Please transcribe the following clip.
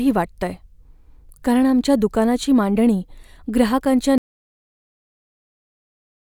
वाटतंय, कारण आमच्या दुकानाची मांडणी ग्राहकांच्या